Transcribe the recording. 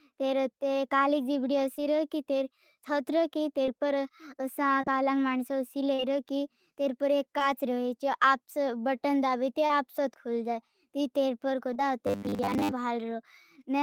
तेरे अते कालिक जिवडियां असी रहो। की तेरे थथ रहो की तेरे पर साखालांग मानस असी ले रहो। की तेरे पर एक काच रहे। चो बटन दावे ते आपसथ खुल जाए। तेरे पर खोड़ा अते पिरियाने भाल रहो। ने